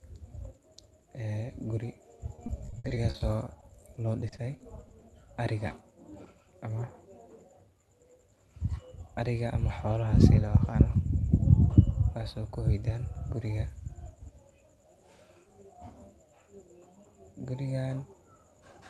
ee, guri reeyeeo soo loo dhisay arriga. Amma arriga ama xowla si la aqaano. Waasoo ku weydan guriga. Gurigaan